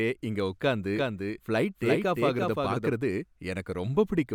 இங்க உக்காந்து, flight take off ஆகுறத பாக்கறது எனக்கு ரொம்ப பிடிக்கும்.